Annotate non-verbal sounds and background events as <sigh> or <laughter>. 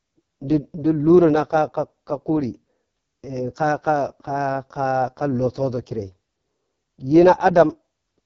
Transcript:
ɗiɗi turinaka-ka-ka khuri <hesitation> ɗka-ka katka-ka ltosooȝo kirei yina ndam